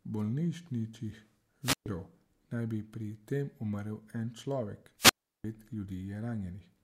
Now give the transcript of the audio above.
bolnišničnih virov naj bi pri tem umrl en človek, devet ljudi je ranjenih.